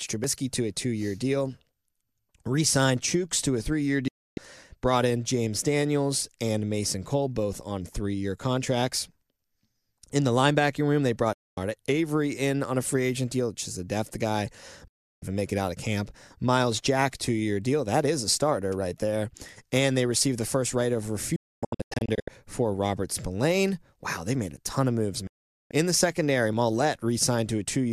Trubisky to a two-year deal. Re-signed Chuks to a three-year Brought in James Daniels and Mason Cole, both on three-year contracts. In the linebacking room, they brought Genard Avery in on a free agent deal, which is a depth guy, even make it out of camp. Myles Jack, two year deal. That is a starter right there. And they received the first right of refusal on a tender for Robert Spillane, Wow, they made a ton of moves, In the secondary, Maulet re signed to a two year